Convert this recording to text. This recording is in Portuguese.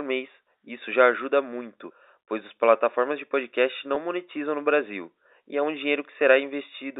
mês, isso já ajuda muito, pois as plataformas de podcast não monetizam no Brasil, e é um dinheiro que será investido